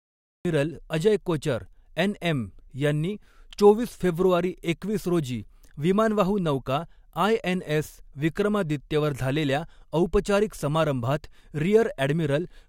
admiral Ajay Kochar, NM यांनी चोवीस फेब्रुवारी एकवीस रोजी विमानवाहू नौका आयएनएस विक्रमादित्यवर झालेल्या औपचारिक समारंभात रिअर ऍडमिरल